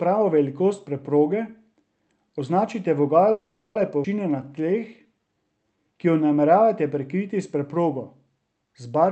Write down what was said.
pravo velikost preproge, označite vogale površine na tleh, ki jo nameravate prekriti s preprogo, z